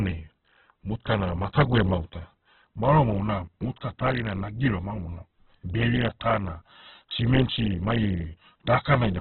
lalnai, motka na matagu emahuta. Maoro mo una, motka tarina nagiroa maoro mao, barrier ta na, simensi mai, dakana ida